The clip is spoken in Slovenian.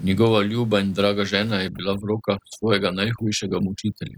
Njegova ljuba in draga žena je bila v rokah svojega najhujšega mučitelja.